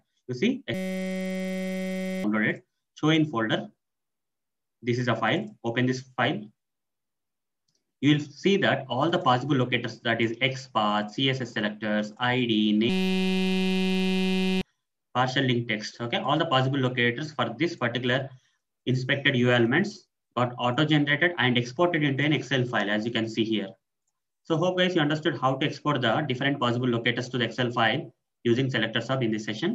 You see a downloaded. Show in folder. This is a file. Open this file you'll see that all the possible locators, that is XPath, CSS selectors, ID, partial link text, okay, all the possible locators for this particular inspected UI elements got auto-generated and exported into an Excel file, as you can see here. So hope guys you understood how to export the different possible locators to the Excel file using SelectorsHub in this session.